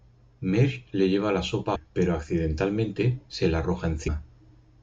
Marge le lleva sopa pero accidentalmente se la arroja encima.